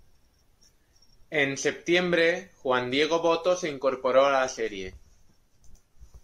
En septiembre, Juan Diego Botto se incorporó a la serie.